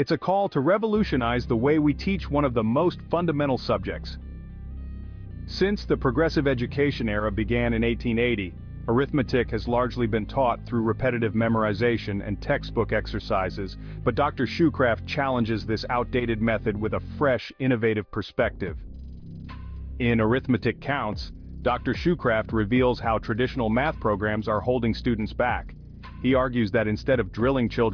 it's a call to revolutionize the way we teach one of the most fundamental subjects. Since the progressive education era began in 1880, Arithmetic has largely been taught through repetitive memorization and textbook exercises, but Dr. Shoecraft challenges this outdated method with a fresh, innovative perspective. In Arithmetic Counts, Dr. Shoecraft reveals how traditional math programs are holding students back. He argues that instead of drilling children